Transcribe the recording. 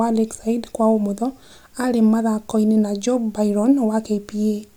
wa Lakeside (kwa ũmotho) arĩ mũthako-inĩ na Job Byron wa KPA.